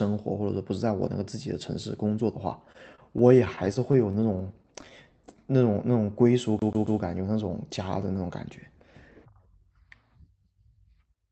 生活，或者说不是在我那个自己的城市工作的话，我也还是会有那种那种那种归属感，有那种家的那种感觉，